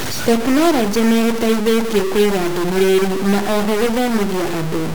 tekinorojĩ nĩĩteithĩtie kũiga ndũmĩrĩri na oho gũthomithia andũ.